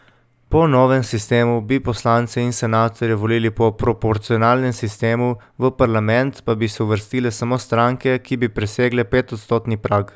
Po novem sistemu bi poslance in senatorje volili po proporcionalnem sistemu, v parlament pa bi se uvrstile samo stranke, ki bi presegle petodstotni prag.